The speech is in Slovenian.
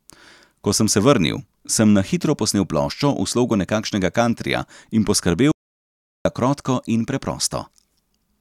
Ko sem se vrnil, sem na hitro posnel ploščo v slogu nekakšnega kantrija in poskrbel, zvenela krotko in preprosto.